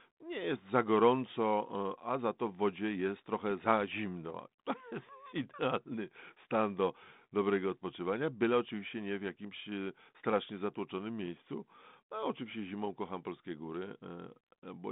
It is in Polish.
Nie jest za gorąco, a za to w wodzie jest trochę za zimno. To jest idealny stan do dobrego odpoczywania, byle oczywiście nie w jakimś strasznie zatłoczonym miejscu. A oczywiście zimą kocham polskie góry, bo